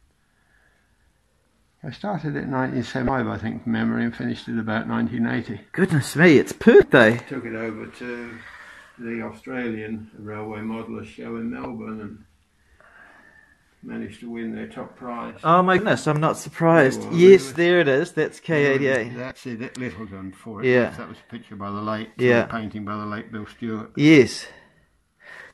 I started it in 1975, I think, from memory, and finished it about 1980. Goodness me, it's perfect, though. Took it over to the Australian railway modeler show in Melbourne, and managed to win their top prize. Oh my goodness, I'm not surprised. Well, oh, yes, there it is. That's K88. That's it, little gun for it. Yeah. That was a picture by the late, yeah. painting by the late Bill Stewart. Yes.